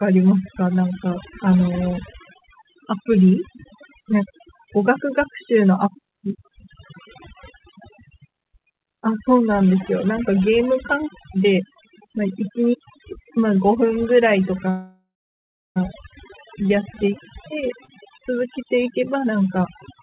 かりますかなんか、あの、アプリなんか語学学習のアプリあ、そうなんですよ。なんかゲーム感覚で、まあ、1日、まあ、5分ぐらいとかやっていって、続けていけば、なんか、